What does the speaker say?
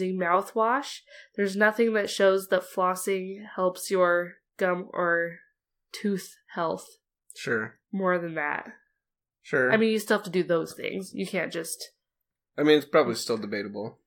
mouthwash, there's nothing that shows that flossing helps your gum or tooth health. Sure. More than that. Sure. I mean, you still have to do those things. You can't just. I mean, it's probably still debatable.